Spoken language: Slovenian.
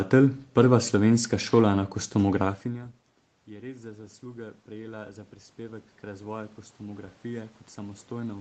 Bartl, prva slovenska šolana kostumografinja, je red za zasluge prejela za prispevek k razvoju kostumografije kot samostojne